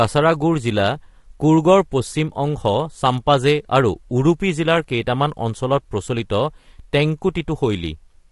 কাচাৰাগোড় জিলা, কুৰ্গৰ পশ্চিম অংশ (চাম্পাজে) আৰু উডুপী জিলাৰ কেইটামান অঞ্চলত প্ৰচলিত টেংকুটিটু শৈলী।